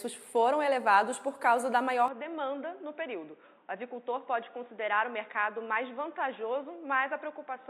foram elevados por causa da maior demanda no período. O avicultor pode considerar o mercado mais vantajoso, mas a preocupação